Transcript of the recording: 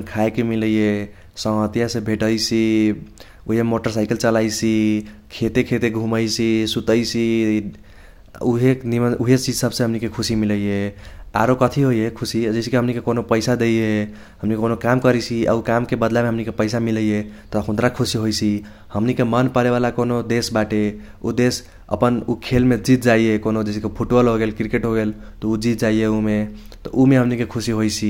खाएके मिलैये, संगहतियासे भेटैसि, उइहे मोटरसाइकल चलाईसी, खेते खेते घुमैसी, सुतैसि उहे चिज सबसे हमनीके खुसी मिलैये । आरो कथी होइये खुसी जैसे कि हमनीके कौनों पैसा देइये। हमनीके कौनों काम करैसि आ उ कामके बादलामे हमनीके पैसा मिलैये तखून्त्रा खुसी होईसी । हमनीके मन परेवाला कौनों देश बाटे उ देश अपन उ खेलमे जीत जाइये कौनों जैसे कि फूटबल होगेल क्रिकेट होगेल त उ जीत जाइये उमे, त उमे हमनीके खुसी होईसी